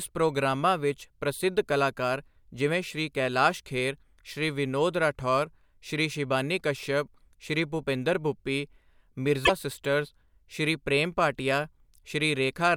ਪ੍ਰੋਗਰਾਮਾਂ 'ਚ ਪ੍ਰਸਿੱਧ ਕਲਾਕਾਰ ਜਿਵੇਂ ਸ਼੍ਰੀ ਕੈਲਾਸ਼ ਖੇਰ, ਸ਼੍ਰੀ ਵਿਨੋਦ ਰਾਠੌਰ, ਸ਼੍ਰੀ ਸ਼ਿਬਾਨੀ ਕਸ਼ਅਪ, ਸ਼੍ਰੀ ਭੂਪੇਂਦਰ ਭੁੱਪੀ, ਮਿਰਜ਼ਾ ਸਿਸਟਰਸ, ਸ਼੍ਰੀ ਪ੍ਰੇਮ ਭਾਟੀਆ, ਸ਼੍ਰੀ ਰੇਖਾ